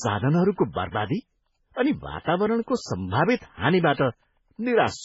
संसाधनहरूको बर्बादी अनि वातावरणको सम्भावित हानिबाट निराश